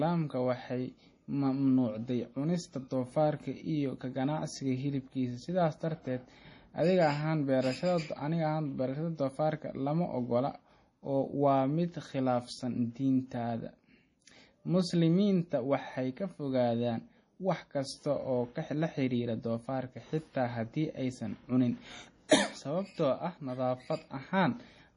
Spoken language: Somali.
Islaamka way mamnuucday cunista doofarka iyo ka ganacsiga hilibkiisa. Sidaas darteed, adiga ahaan beerashada doofarka lama oggola oo waa mid khilaafsan diintaada. Muslimiinta waxay ka fogaadaan wax kasta oo la xiriira doofarka, xitaa haddii aysan cunin, sababtoo ah nadaafad ahaan